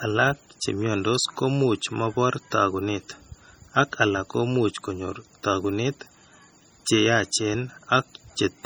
alak che mnyandos komuch mobor taakunet ak alak komuch kony'or taakunet che yachen ak